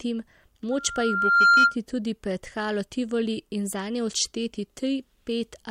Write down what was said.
moč pa jih bo kupiti tudi pred Halo Tivoli in zanje odšteti tri, pet